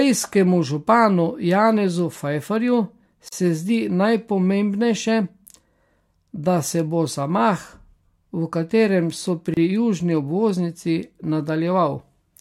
Blejskemu županu Janezu Fajfarju se zdi najpomembnejše, da se bo zamah, v katerem so pri južni obvoznici, nadaljeval.